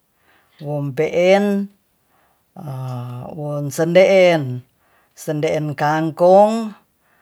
wompeen a wonsendeen sendeen kangkong